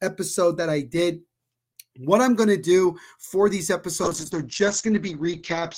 episode that I did, what I'm going to do for these episodes is they're just going to be recaps